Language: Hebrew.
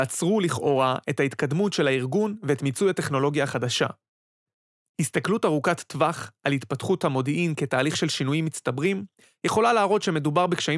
שעצרו לכאורה את ההתקדמות של הארגון ואת מיצוי הטכנולוגיה החדשה. הסתכלות ארוכת טווח על התפתחות המודיעין כתהליך של שינויים מצטברים, יכולה להראות שמדובר בקשיים